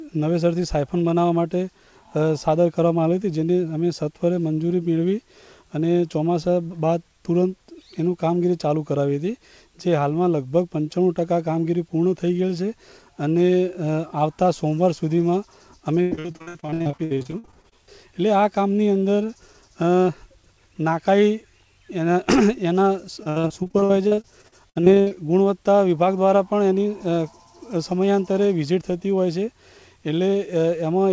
નવેસરથી સાયફન બનાવવા માટે સાદર કરવામાં આવી હતી જેને અમે સત્વરે મંજૂરી મેળવી અને ચોમાસા બાદ તુરંત એનું કામગીરી ચાલુ કરાવી હતી જે હાલમાં લગભગ પંચાણું ટકા કામગીરી પૂર્ણ થઈ ગયેલ છે અને આવતા સોમવાર સુધીમાં અમે ખેડૂતોને પાણી આપી દઈશું એટલે આ કામની અંદર નાકાઈ એના એના સુપરવાઇઝર અને ગુણવત્તા વિભાગ દ્વારા પણ એની સમયાંતરે વિઝિટ થતી હોય છે એટલે એમાં